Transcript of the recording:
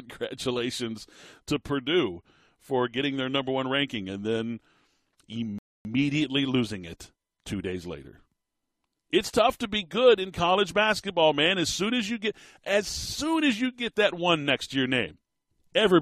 congratulations to Purdue for getting their number one ranking and then immediately losing it two days later. It's tough to be good in college basketball, man. As soon as you get as soon as you get that one next to your name,